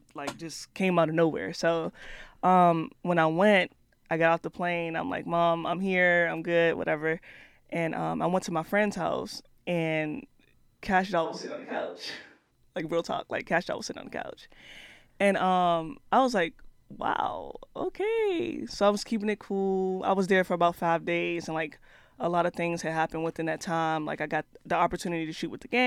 like just came out of nowhere. So um, when I went, I got off the plane. I'm like, mom, I'm here, I'm good, whatever. And um, I went to my friend's house, and Kash Doll was sitting on the couch. Like real talk. Like Kash Doll was sitting on the couch. And um I was like, Wow, okay. So I was keeping it cool. I was there for about five days and like a lot of things had happened within that time. Like I got the opportunity to shoot with the